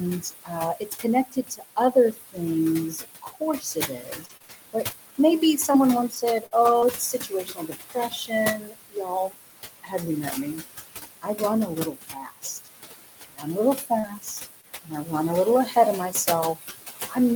uh, it's connected to other things. Of course it is. But maybe someone once said, Oh, it's situational depression. Y'all, have you met me? I run a little fast. I run a little fast and I run a little ahead of myself. I'm not the